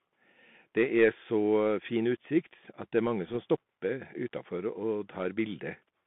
Det er så fin utsikt at det er mange som stopper utafor og tar bilde